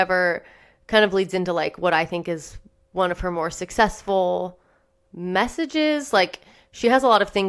whatever kind of leads into like what I think is one of her more successful messages like she has a lot of things